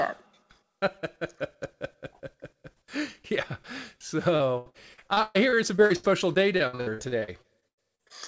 yet. yeah. So uh, I hear it's a very special day down there today.